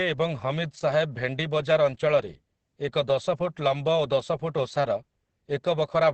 ଏବଂ ହମିଦ୍ ସାହେବ ଭେଣ୍ଡି ବଜାର ଅଞ୍ଚଳରେ ଏକ ଦଶ ଫୁଟ୍ ଲମ୍ବ ଓ ଦଶ ଫୁଟ୍ ଓସାର ଏକ ବଖରା